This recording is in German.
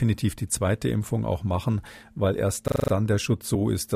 definitiv die zweite Impfung auch machen, weil weil erst dann der Schutz so ist,